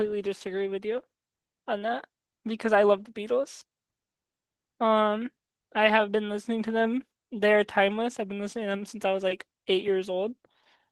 disagree with you on that because I love the Beatles. Um, I have been listening to them. They're timeless. I've been listening to them since I was like eight years old,